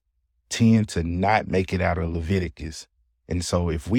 tend to not make it out of Leviticus. And so if we